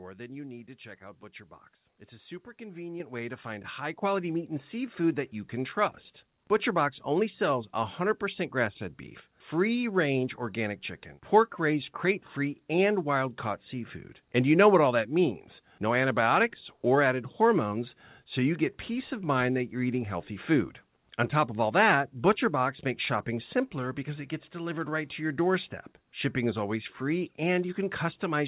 then you need to check out ButcherBox. It's a super convenient way to find high quality meat and seafood that you can trust. ButcherBox only sells 100% grass-fed beef, free-range organic chicken, pork-raised crate-free, and wild-caught seafood. And you know what all that means. No antibiotics or added hormones, so you get peace of mind that you're eating healthy food. On top of all that, ButcherBox makes shopping simpler because it gets delivered right to your doorstep. Shipping is always free and you can customize